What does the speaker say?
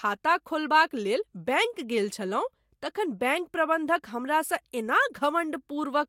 खाता खोलबाक लेल बैंक गेल छलहुँ तखन बैंक प्रबंधक हमरासँ एना घमंडपूर्वक